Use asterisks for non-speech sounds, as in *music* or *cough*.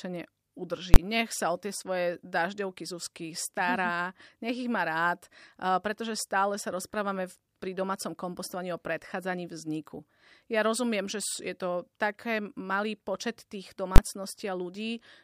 udrží. Nech sa o tie svoje dažďovky Zuzky stará, *laughs* nech ich má rád, pretože stále sa rozprávame v pri domácom kompostovaní o predchádzaní vzniku. Ja rozumiem, že je to také malý počet tých domácností a ľudí,